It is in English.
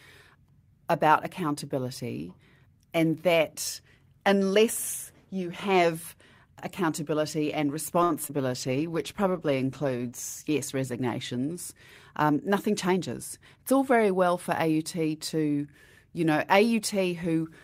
about accountability and that unless you have accountability and responsibility, which probably includes, yes, resignations, um, nothing changes. It's all very well for AUT to, you know, AUT who,